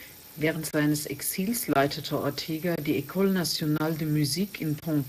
Während seines Exils leitete Ortega die Ecole Nationale de Musique in Pantin